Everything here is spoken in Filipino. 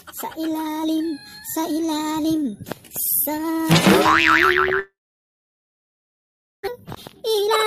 Sa ilalim, sa ilalim, sa ilalim